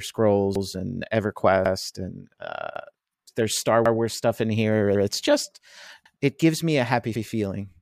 Scrolls and EverQuest and uh, there's Star Wars stuff in here. It's just it gives me a happy feeling